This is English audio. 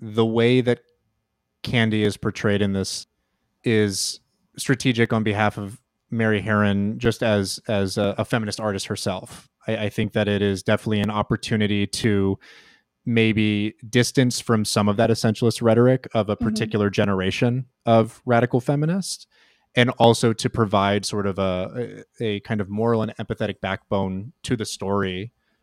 the way that Candy is portrayed in this is strategic on behalf of Mary Harron just as as a, a feminist artist herself. I, I, think that it is definitely an opportunity to maybe distance from some of that essentialist rhetoric of a mm-hmm. particular mm-hmm. generation of radical feminists and also to provide sort of a, a kind of moral and empathetic backbone to the story